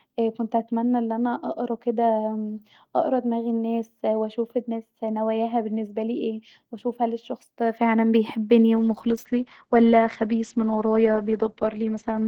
كنت اتمني ان انا اقري كدا اقري دماغ الناس واشوف الناس نوايها بالنسبالي ايه وأشوف هل الشخص ده بيحبني ومخلصلي ولا خبيث من ورايا بيدبرلي مثلا